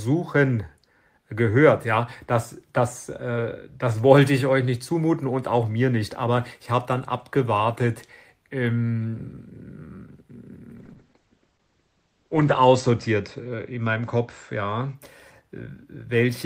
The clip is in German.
gehört, ja, das, das, äh, das wollte ich euch nicht zumuten und auch mir nicht, aber ich habe dann abgewartet, ähm, und aussortiert äh, in meinem Kopf, ja, äh, welche